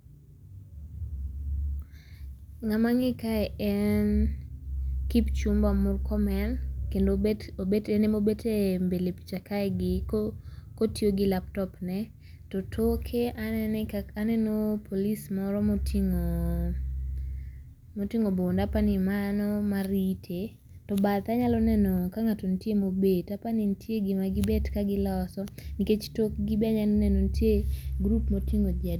Ng'ama ang'e kae en Kipchumba Murkomen kendo obet en emobet e mbele picha kae gi kotiyo gi laptop ne to toke anene ka aneno polis moro moting'o, moting'o bunde apani mano marite to bathe anyalo neno ka ng'ato ntie mobet apani nitie gima gibet ka giloso nikech tokgi be anyalo neno ni nitie group moting'o jii